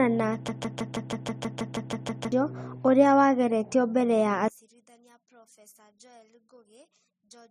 nake, ũria wageretio mbere ya acirithania Prof Joel Ngũgi, George